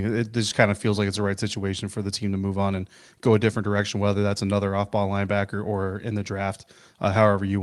it, just kind of feels like it's the right situation for the team to move on and go a different direction, whether that's another off ball linebacker or in the draft, uh, however you